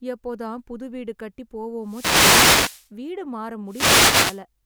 எப்போ தான் புது வீடு கட்டி போவோமா தெரியல வீடு மாற முடில நம்மளால